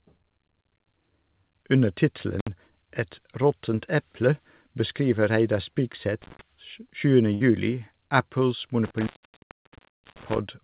Under tittelen «Et råttent eple» beskriver Reidar Spigseth 7. juli Apples iPod-